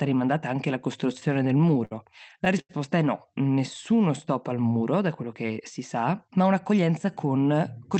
rimandata anche la costruzione del muro. La risposta è no, nessuno stop al muro, da quello che si sa, ma un'accoglienza con